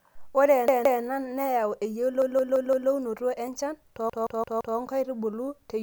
ore ena neyau eyiolounoto eñchan too nkaitubulu te